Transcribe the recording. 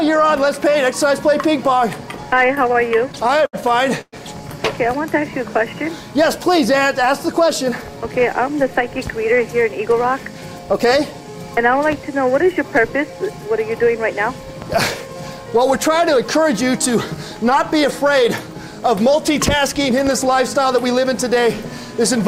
You're on. Let's pay an exercise. Play ping pong. Hi. How are you? I am fine. Okay, I want to ask you a question. Yes, please, Aunt, ask the question. Okay, I'm the psychic reader here in Eagle Rock. Okay. And I would like to know what is your purpose? What are you doing right now? well, we're trying to encourage you to not be afraid of multitasking in this lifestyle that we live in today this